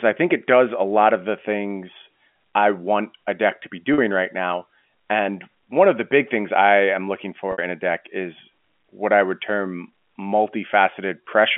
I think it does a lot of the things I want a deck to be doing right now. And one of the big things I am looking for in a deck is what I would term multifaceted pressure.